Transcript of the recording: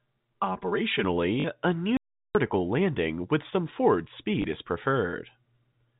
Operationally, a near-vertical landing with some forward speed is preferred.